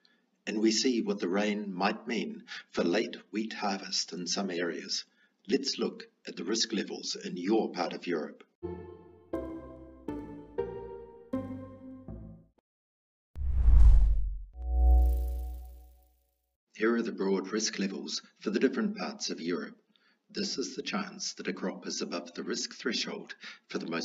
And we see what the rain might mean for late wheat harvest in some areas. Let's look at the risk levels in your part of Europe. Here are the broad risk levels for the different parts of Europe. This is the chance that a crop is above the risk threshold for the most